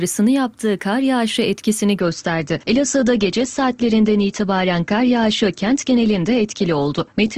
uyarısını yaptığı kar yağışı etkisini gösterdi. Elazığ'da gece saatlerinden itibaren kar yağışı kent genelinde etkili oldu.